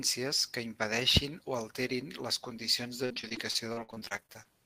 que impedeixin o alterin les condicions d'adjudicació del contracte.